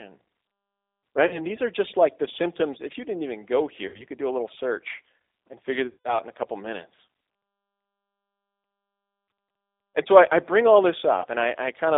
right? And these are just like the symptoms. If you didn't even go here, could do a little search and figure in a couple minutes. And so I, I bring all this up and I, I, kind